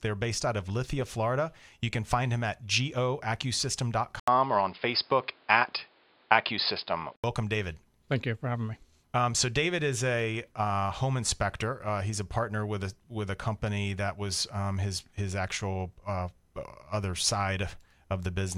They're based out of Lithia, Florida. You can find him at goaccusystem.com or on Facebook at AccuSystem. Welcome, David. Thank you for having me. Um, so David is a uh, home inspector. Uh, he's a partner with a with a company that was um, his his actual uh, other side of the business,